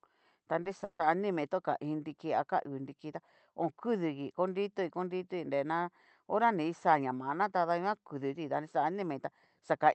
ta nrixa animai ta ka iin nriki a ta ka uu nriki tá okudugi konritoi konritoi nre na hora ni kixa ñamana tada nguan kudu tui ta nrixa animai ta xa ka